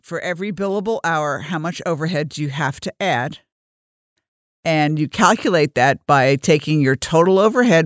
for every billable hour, how much overhead do you have to add? And you calculate that by taking your total overhead